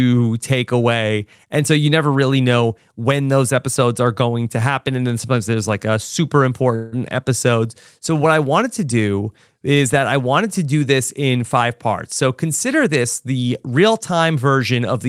to take away, and so you never really know when those episodes are going to happen. And then sometimes there's like a super important episodes. So what I wanted to do is that I wanted to do this in five parts. So consider this the real time version of